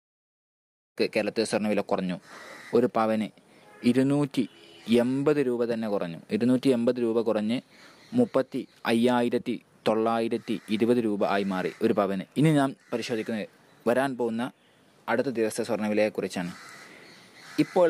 ഇന്ന് രാവിലെ ഒൻപതരക്ക് കേരളത്തിൽ സ്വർണ്ണവില കുറഞ്ഞു ഒരു പവന് ഇരുന്നൂറ്റി എൺപത് രൂപ തന്നെ കുറഞ്ഞു ഇരുന്നൂറ്റി എൺപത് രൂപ കുറഞ്ഞ് മുപ്പത്തി അയ്യായിരത്തി തൊള്ളായിരത്തി ഇരുപത് രൂപ ആയി മാറി ഒരു പവന് ഇനി നാം പരിശോധിക്കുന്നത് വരാൻ പോകുന്ന അടുത്ത ദിവസത്തെ സ്വർണ്ണവിലയെക്കുറിച്ചാണ് ഇപ്പോൾ